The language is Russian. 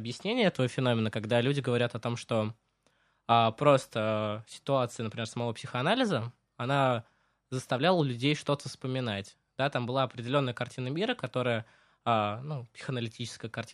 объяснения этого феномена, когда люди говорят о том, что просто э, ситуация, например, самого психоанализа, она заставляла людей что-то вспоминать. Да, там была определенная картина мира, которая а, ну, психоаналитическая картина